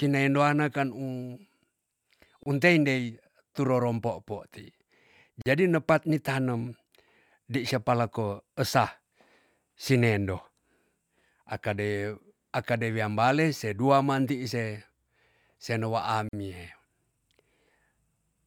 kinendoana kan u tendei tu rorom poopo ti. jadi nepat ni tanem dei syapa lako esa si nendo aka de- aka de wiambale se duaman ti'i se nowaa mie.